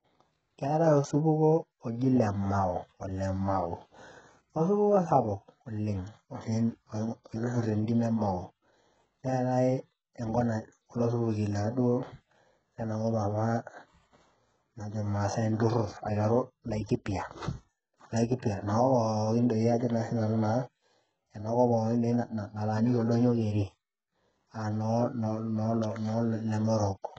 Keetae osupuko oji lemao, ole mao , osupuko sapuk oleng ,oleng, oipirta te ntim emao , neetae enko, kulo supuki naaduo lena kop apa najo irmaasae inturur aiteru laikipia , laikipia , ina kop pookin ajo naa sinanu naa enakop doi nataaniki oldonyio keri aa noo , noo lemorok